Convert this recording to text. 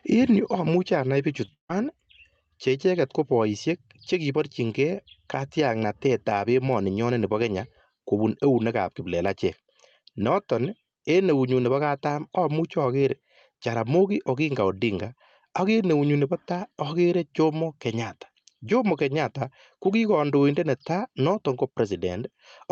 En yu amuchi anai bichu twaan bik chekiborjinkei kandoinatet ab emet ak Ko eng eut ab katam ko jeramogi oginga odinga ak eng Tai ko Jommo Kenyatta neki kandoindet netai eng